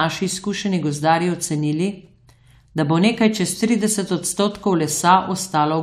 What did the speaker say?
naši izkušeni gozdarji ocenili, da bo nekaj čez trideset odstotkov lesa ostalo